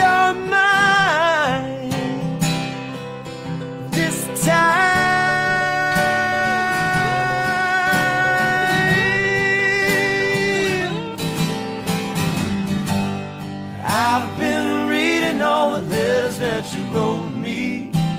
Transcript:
your mind, this time I've been reading all the letters that you wrote me,